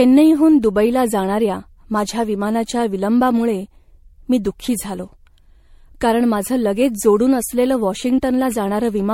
चेन्नईहून दुबईला जाणाऱ्या माझ्या विमानाच्या विलंबामुळे मी दुःखी झालो, कारण माझं लगेच जोडून असलेलं वॉशिंग्टनला जाणारं विमान